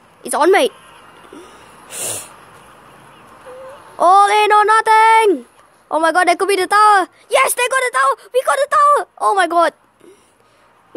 It's on, mate. All in or nothing! Oh my god, that could be the tower! Yes, they got the tower! We got the tower! Oh my god.